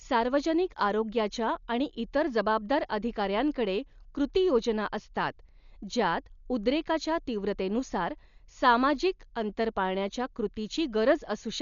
सार्वजनिक आरोग्याच्या आणि इतर जबाबदार अधिकाऱ्यांकडे कृतियोजना असतात, ज्यात उद्रेकाच्या तीव्रतेनुसार, सामाजिक अंतर पाळण्याच्या कृतीची गरज असू